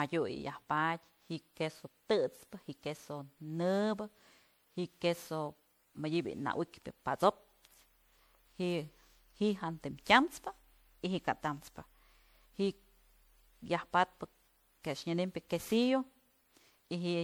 madyu yë yajpadyë ji'i queso tët'spë, ji'i queso nëbë, ji'i queso madyëbë bi'i a ukyë pa'a t'saps, ji'i tantëm tyams pë y ji'i ka'a tams pë, ji'i yaj patpë je'e a'ax nyënëmbyë quesillo y ji'i